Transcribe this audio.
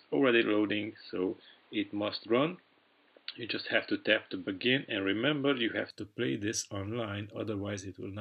already loading, so it must run. You just have to tap to begin and remember you have to play this online, otherwise it will